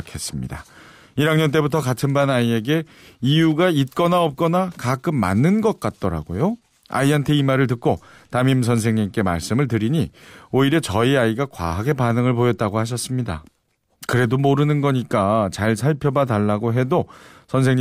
시작했습니다. 1학년 때부터 같은 반 아이에게 이유가 있거나 없거나 가끔 맞는 것 같더라고요. 아이한테 이 말을 듣고 담임 선생님께 말씀을 드리니 오히려 저희 아이가 과하게 반응을 보였다고 하셨습니다. 그래도 모르는 거니까 잘 살펴봐 달라고 해도 선생님은